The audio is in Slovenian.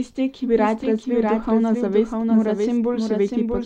Tisti, ki bi rad razvil duhovno zavest, mora čim bolj